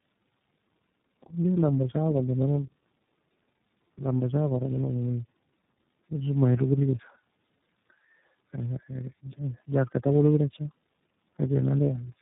Onday لمبة shafa elimeno لمبة shafra meno oni many log orikesa جاز ka tawoe log ghases nan ne